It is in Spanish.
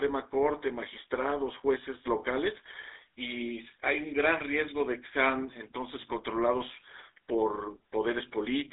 Suprema Corte, magistrados, jueces locales, y hay un gran riesgo de que sean entonces controlados por poderes políticos